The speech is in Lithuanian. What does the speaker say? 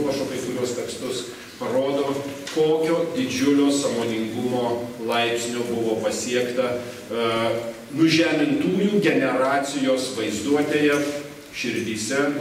Milošo kai kurios tekstus, parodo, kokio didžiulio samoningumo laipsnio buvo pasiekta e, nužemintųjų generacijos vaizduotėje, širdyse,